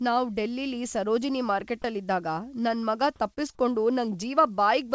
ನಾವ್ ಡೆಲ್ಲಿಲಿ ಸರೋಜಿನಿ ಮಾರ್ಕೆಟ್ಟಲ್ಲಿದ್ದಾಗ ನನ್ ಮಗ ತಪ್ಪಿಸ್ಕೊಂಡು ನಂಗ್‌ ಜೀವ ಬಾಯಿಗ್‌